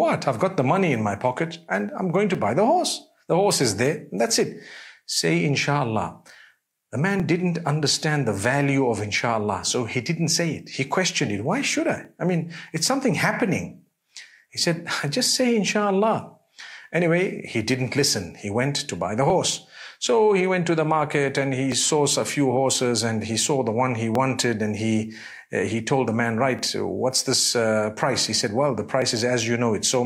what? I've got the money in my pocket and I'm going to buy the horse. The horse is there. that's it. Say inshallah. The man didn't understand the value of inshallah, so he didn't say it. He questioned it. Why should I? I mean, it's something happening. He said, just say inshallah. Anyway, he didn't listen. He went to buy the horse. So he went to the market and he saw a few horses and he saw the one he wanted and he, uh, he told the man, right, what's this uh, price? He said, well, the price is as you know, it's so